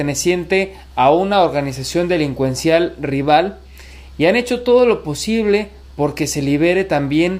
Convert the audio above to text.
perteneciente a una organización delincuencial rival y han hecho todo lo posible porque se libere también